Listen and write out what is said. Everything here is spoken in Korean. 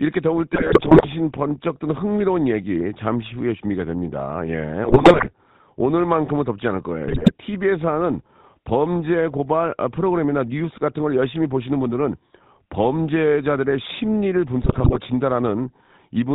이렇게 더울 때 정신 번쩍 드는 흥미로운 얘기 잠시 후에 준비가 됩니다. 예. 오늘, 오늘만큼은 덥지 않을 거예요. 예. TV에서 하는 범죄 고발 아, 프로그램이나 뉴스 같은 걸 열심히 보시는 분들은 범죄자들의 심리를 분석하고 진단하는 이분의